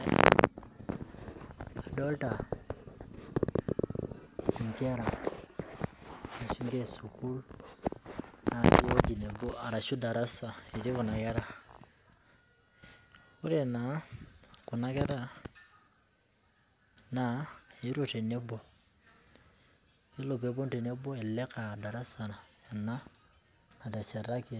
adolita inkera ashu inkera esuukul natii ewueji nebo ashu darasa etii Kuna nkera . Ore naa kuna nkera naa, eetuo tenebo yilo pee eponu tenebo elelek ah darasa ena nateshetaki